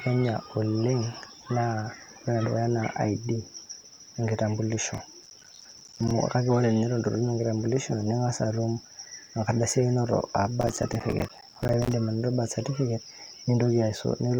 kenya oleng'.naa ore ene dukuya naa id enkitambulisho. kake ore naa eitu itumenkitampulisho ning'as atum enkardasi einoto aa birth cretificate ore pee iidip anoto enkardasi e birth ceritificate nilo